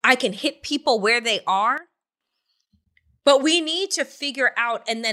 I can hit people where they are. But we need to figure out and then